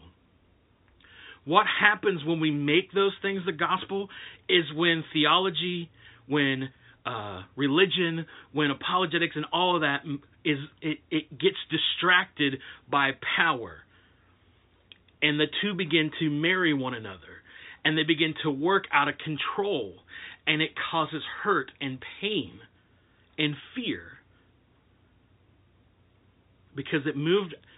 What happens when we make those things the gospel is when theology, when uh, religion, when apologetics, and all of that is it, it gets distracted by power, and the two begin to marry one another, and they begin to work out of control, and it causes hurt and pain, and fear because it moved